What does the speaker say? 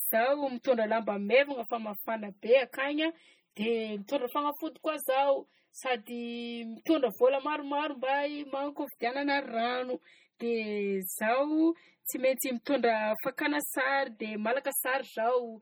zaho mitondra lamba maivagna fa mafana be akagny a, de mitondra fagnafody koa zaho sady mitondra vôla maromaro mba hiomanako am'fidianana rano, de zaho tsy maintsy mitondra fakana sary de malaka sary zaho,